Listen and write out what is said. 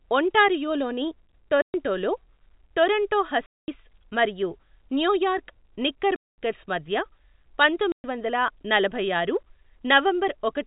ఒంటారియోలోని టొరంటోలో, Toronto Huskies మరియు New York Knickerbockers మధ్య పంతొమ్మిది వందల నలభైఆరు నవంబరు